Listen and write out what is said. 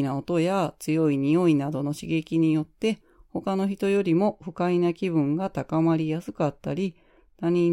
な音や強い匂いなどの刺激によって、他の人よりも不快な気分が高まりやすかったり、他人